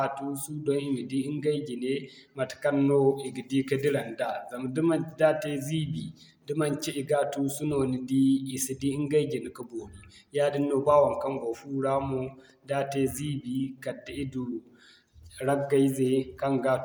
tuusu doŋ i ma di ɲgay jine matekaŋ no i ga di ka dira nda zama da manci da te ziibi, da manci i ga tuusu no ni di i si di ɲgay jine ka boori. Yaadin no ba waŋkaŋ go fu ra mo, da te ziibi, kala da i du ragga ize kaŋ ga